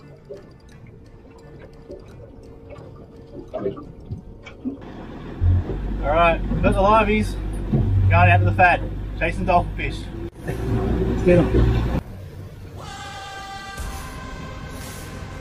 All right, got the liveys. Going out to the fad, chasing dolphin fish. Let's get them.